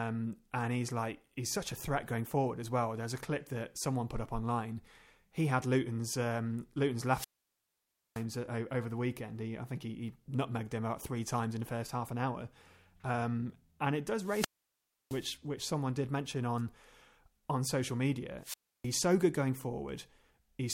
Um, and he's like he's such a threat going forward as well. There's a clip that someone put up online. He had Luton's um, Luton's uh, over the weekend. He, I think he, he, nutmegged him about three times in the first half an hour, um, and it does which which someone did mention on on social media. He's so good going forward. He's